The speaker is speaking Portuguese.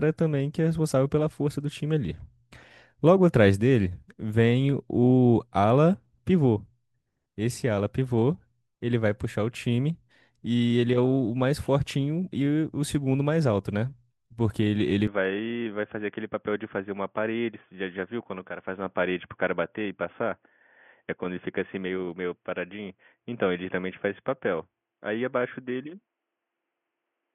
também que é responsável pela força do time ali. Logo atrás dele vem o ala pivô, esse ala pivô, ele vai puxar o time e ele é o, o mais fortinho e o, segundo mais alto, né? Porque ele, ele vai, vai fazer aquele papel de fazer uma parede. Você já, já viu quando o cara faz uma parede pro cara bater e passar? É quando ele fica assim meio, meio paradinho. Então, ele geralmente faz esse papel. Aí abaixo dele,